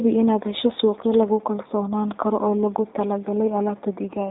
inaad hesho suuqyo lagu kalsoonaan karo oo loogu talagalay alaabta digaaga.